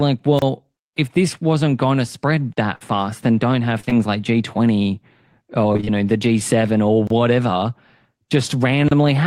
like, well, if this wasn't going to spread that fast, then don't have things like G20 or, you know, the G7 or whatever just randomly